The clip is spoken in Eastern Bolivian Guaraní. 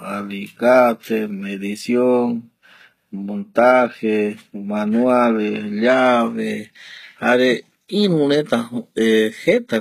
alikate medicion, montaje, manueale, llave jare iru reta jeta